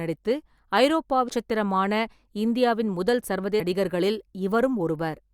நடித்து, ஐரோப்பாவில் நட்சத்திரமான இந்தியாவின் முதல் சர்வதேச நடிகர்களில் இவரும் ஒருவர்.